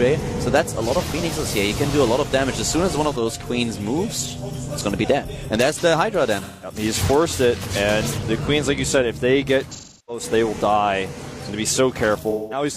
Ray, so that's a lot of Phoenixes here. He can do a lot of damage. As soon as one of those Queens moves, it's going to be dead. And that's the Hydra then. he's forced it, and the Queens, like you said, if they get they will die. He's going to be so careful. he's